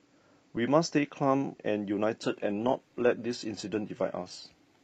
we must stay calm and united and not let this incident divide us